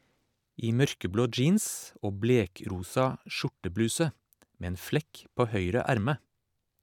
I mørkeblå jeans og blekrosa skjortebluse, med en flekk på høyre erme.